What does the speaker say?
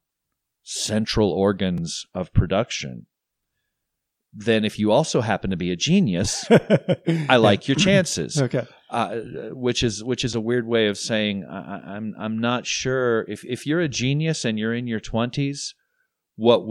central organs of production, then if you also happen to be a genius, I like your chances. okay. Uh, which is which is a weird way of saying I, I'm I'm not sure if if you're a genius and you're in your twenties, what